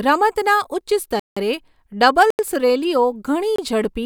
રમતના ઉચ્ચ સ્તરે, ડબલ્સ રેલીઓ ઘણી ઝડપી